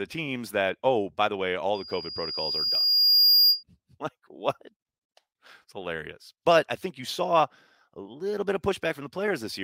teams that oh, by the way, all the COVID protocols are done. Like what? It's hilarious. But I think you saw a little bit of pushback from the players this